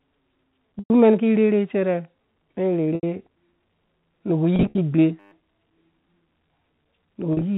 mɛn ki rherhe nuku iyiki bee